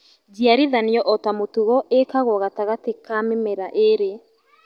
Njiarithanio ota mũtugo ĩkagwo gatagatĩ ka mĩmera ĩrĩ